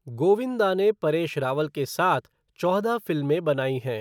गोविंदा ने परेश रावल के साथ चौदह फिल्में बनाई हैं।